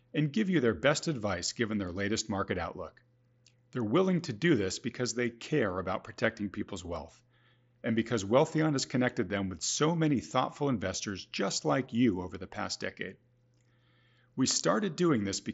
and give you their best advice given their latest market outlook. They're willing to do this because they care about protecting people's wealth and because Wealthion has connected them with so many thoughtful investors just like you over the past decade. We started doing this